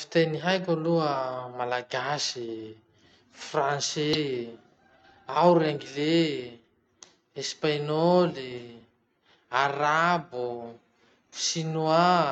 fiteny haiko aloha malagasy, français, ao ry anglais, espagnol, arabo, chinois,